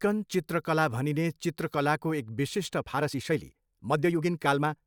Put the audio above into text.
चित्रकला भनिने चित्रकलाको एक विशिष्ट फारसी शैली मध्ययुगीन कालमा